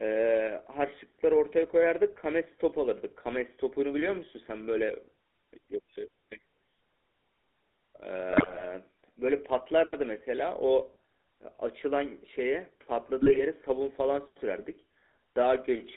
Ee, harçlıkları ortaya koyardık. Kames top alırdık. Kames topunu biliyor musun sen böyle ee, böyle patlardı mesela. O açılan şeye patladığı yere sabun falan sürerdik. Daha geç